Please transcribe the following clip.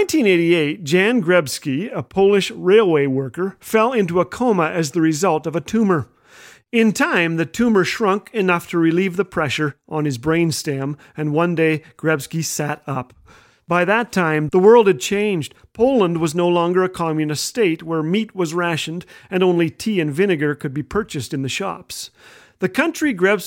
1988, Jan Grzebski, a Polish railway worker, fell into a coma as the result of a tumor. In time, the tumor shrunk enough to relieve the pressure on his brainstem, and one day Grzebski sat up. By that time, the world had changed. Poland was no longer a communist state where meat was rationed and only tea and vinegar could be purchased in the shops. The country Grzebski